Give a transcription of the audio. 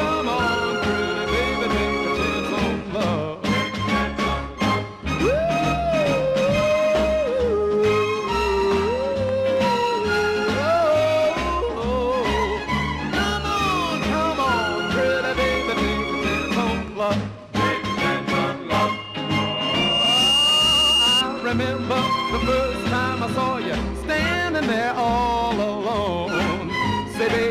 remember. Big man done love. Oh, I remember the first time I saw you standing there all alone. Say, baby,